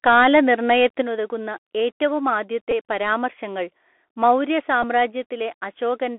കാലനിർണയത്തിനുതകുന്ന ഏറ്റവുമാദ്യത്തെ പരാമർശങ്ങൾ, മൗര്യസാമ്രാജ്യത്തിലെ അശോകൻ്റെ,